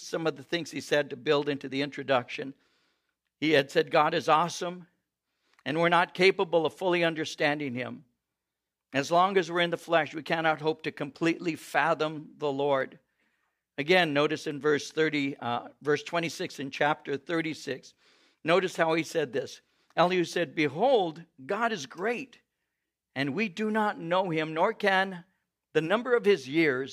some of the things he said to build into the introduction. He had said, God is awesome, and we're not capable of fully understanding him. As long as we're in the flesh, we cannot hope to completely fathom the Lord. Again, notice in verse 30, uh, verse 26 in chapter 36, notice how he said this. Elihu said, Behold, God is great, and we do not know him, nor can the number of his years